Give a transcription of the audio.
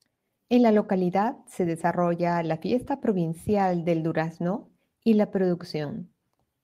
En la localidad se desarrolla la Fiesta Provincial del Durazno y la Producción.